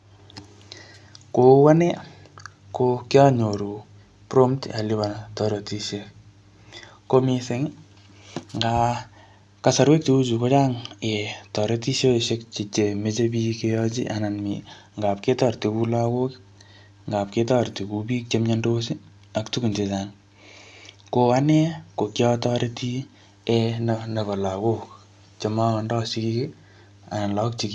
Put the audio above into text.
Kou ane, ko kianyoru prompt alipan toretisiet. Ko missing, nga kasarwek cheuchu kochang um toretisioshek chemeche biik keyachi anan ngapketoreti ku lagok, ngapketoreti kou biik che miandos, ak tugun chechang. Ko ane, ko kiatoreti um ne-nebo lagok, che makotindoi sidik, anan lagok